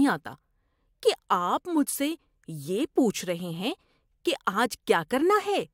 آتا کہ آپ مجھ سے یہ پوچھ رہے ہیں کہ آج کیا کرنا ہے۔